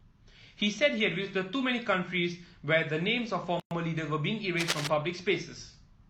he said he had visited too many countries where the names of former leader were being erased from public places